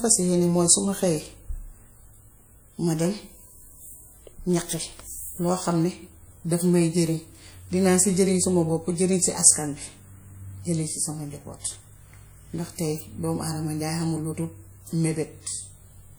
ma fas yéene mooy su ma xëyee, ma dem, ñaqi loo xam ne daf may jëriñ dinaa si jëriñ sama boppa jëriñ si askan wi, jëriñ si sama njaboot ndaxte doomu aadama njaay hamut lu dul mébét.